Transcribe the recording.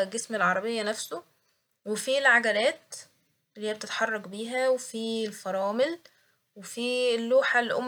جسم العربية نفسه وفي العجلات اللي هي بتتحرك بيها وفي الفرامل وفي اللوحة الأم